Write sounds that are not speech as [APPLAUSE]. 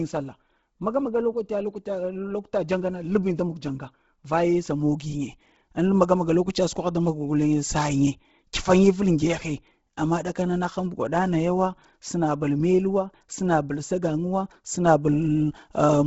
salla, maga-maga lokuta [UNINTELLIGIBLE] lokuta dzaŋga na lab yiŋ da mog dzaŋga, vaye sa mog yiŋ, ŋ maga-maga lokuta saha da mahga na sayiŋ kyifa niful ŋgeghe. Amma k ɗakana na həmaba gwaɗa naya wa sna bol mele wa, snal bol sagaŋ wa sna bol a